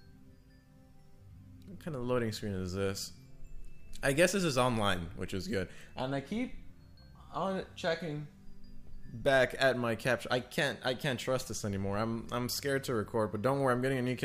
What kind of loading screen is this? I guess this is online, which is good. And I keep on checking back at my capture. I can't I can't trust this anymore. I'm I'm scared to record, but don't worry, I'm getting a new